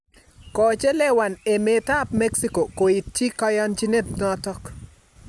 Koochelewan emet ap mexico koitchii kayanchiinet notok